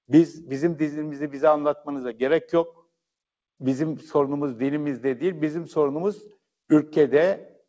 Biz bizim dizimizi bize anlatmanıza gerek yok. Bizim sorunumuz dilimizde değil, bizim sorunumuz ülkede